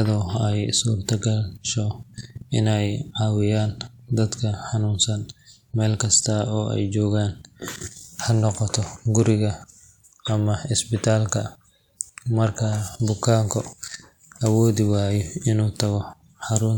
iyadoo ay u suurtagasho inay caawiyaan dadka xanuunsan meel kasta oo ay joogaan, ha noqoto guriga ama isbitaalka. Marka bukaanku awoodi waayo inuu tago xarunta